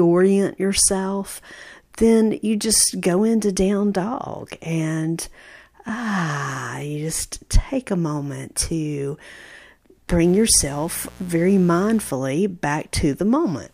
reorient yourself, then you just go into down dog and ah, you just take a moment to bring yourself very mindfully back to the moment.